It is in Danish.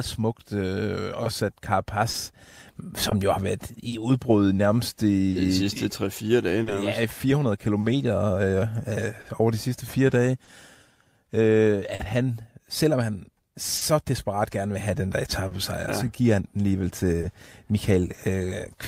smukt, øh, også at Carapaz, som jo har været i udbrud nærmest i... De sidste 3-4 dage nærmest. Ja, 400 kilometer øh, øh, over de sidste 4 dage. Øh, at han, selvom han så desperat gerne vil have den der sejr, ja. så giver han den alligevel til Michael øh,